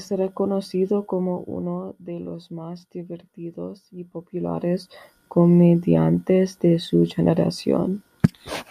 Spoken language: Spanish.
Es reconocido como uno de los más divertidos y populares comediantes de su generación.